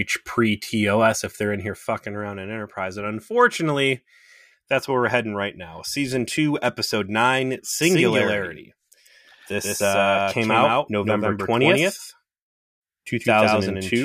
reach pre TOS if they're in here fucking around in Enterprise, and unfortunately, that's where we're heading right now. Season two, episode nine, Singularity. This uh, came out November twentieth, two thousand and two.